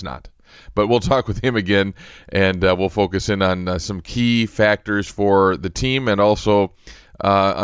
not. But we'll talk with him again, and uh, we'll focus in on uh, some key factors for the team and also uh, on